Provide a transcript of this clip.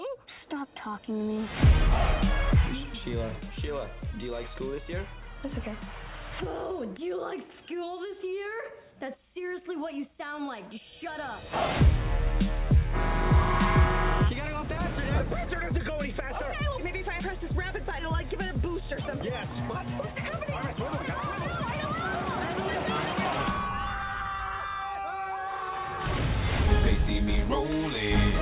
Stop talking to me. Sheila, Sheila, do you like school this year? That's okay. So, do you like school this year? That's seriously what you sound like. Just shut up. You gotta go faster, Dad. The doesn't go any faster. Okay, well, maybe if I press this rapid button, it'll like give it a boost or something. Yes. What's happening? see me rolling.